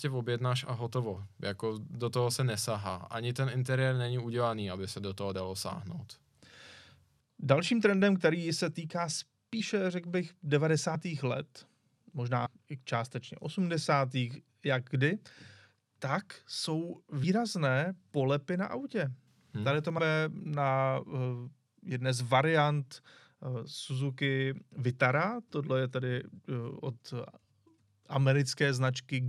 objednáš a hotovo. Jako do toho se nesahá. Ani ten interiér není udělaný, aby se do toho dalo sáhnout. Dalším trendem, který se týká spíše, řekl bych, 90. let, možná i částečně 80. jak kdy, tak jsou výrazné polepy na autě. Hmm. Tady to máme na uh, jedné z variant uh, Suzuki Vitara, tohle je tady uh, od americké značky